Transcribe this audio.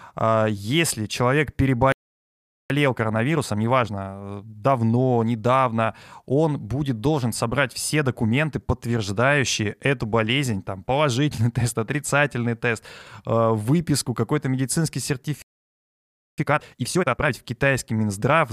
А, если человек переболел коронавирусом, неважно, давно, недавно, он будет должен собрать все документы, подтверждающие эту болезнь, там, положительный тест, отрицательный тест, а, выписку, какой-то медицинский сертификат, и все это отправить в китайский Минздрав